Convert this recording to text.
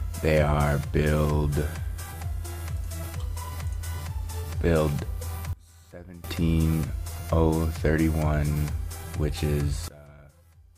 they are build build 17031, which is uh,